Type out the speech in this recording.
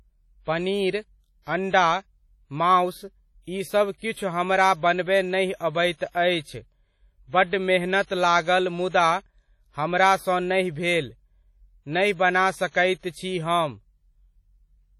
पनीर, अण्डा, मासु ईसभ किछु हमरा बनबय नहि अबैत अछि, बड्ड मेहनत लागल मुदा हमरा सँ नहि भेल, नहि बना सकैत छी हम।